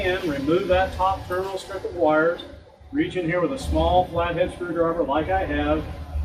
remove that top terminal strip of wires, reach in here with a small flathead screwdriver like I have,